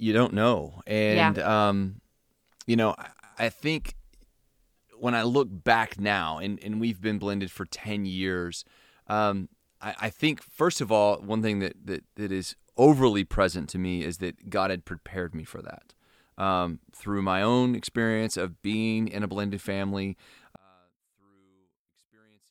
you don't know, and yeah. um, you know, I, I think when I look back now, and, and we've been blended for 10 years, um, I, I think, first of all, one thing that, that, that is overly present to me is that God had prepared me for that. Um, through my own experience of being in a blended family, uh, through experiences